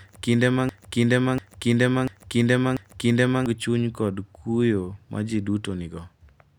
Kinde mang’eny chuny kod kuyo ma ji duto nigo.